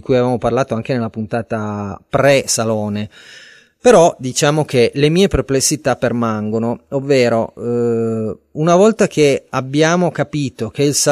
cui avevamo parlato anche nella puntata pre-salone. Però diciamo che le mie perplessità permangono, ovvero eh, una volta che abbiamo capito che il